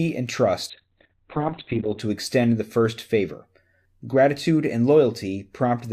and trust prompt people to extend the first favor. Gratitude and loyalty prompt